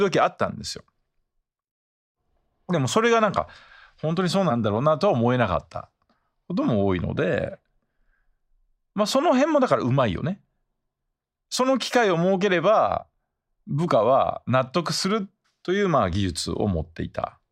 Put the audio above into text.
々あったんですよ。でもそれがなんか本当にそうなんだろうなとは思えなかったことも多いので、まあ、その辺もだからうまいよね。その機会を設ければ部下は納得するというまあ技術を持っていた。